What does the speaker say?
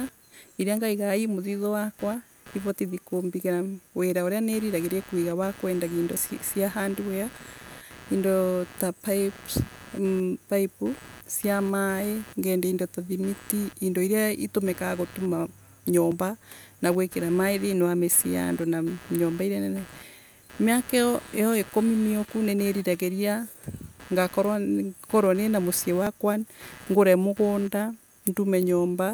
iria niriragiria kwiga wa kuendagia indo ta thimiti indo iria itumikaga guturia nyomba na guikira mai thiini wa misii ya andu na nyomba iria nene. miaka iyo iyo ikumi muku ninirigagiriria ngakorwa ni ngorwe nina musii wakwa. ngure mugunda ndume nyomba